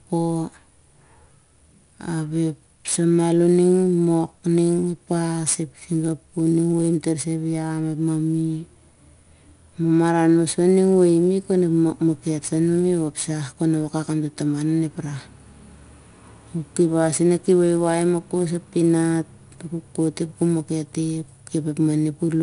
noko ap 'i ep samalo ning ep pas ep singapu ning, uh haim tar sah ep yam ep mami, mamaran moso ning wah uh haim i kon ep maket sah anumi oh ep sah kon wok akak amotoh taman oh ep rah. kuh kepasi naki waiwai ki makos ep pinat. ap kuh kot i kuh market i kuh kep ep mani ap kuh